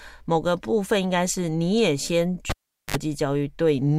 某个部分，应该是你也先际教育对